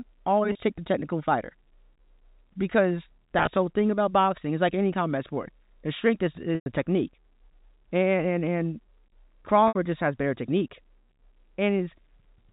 always take the technical fighter. Because that's the whole thing about boxing. It's like any combat sport. The strength is, is a technique. And and and Crawford just has better technique, and is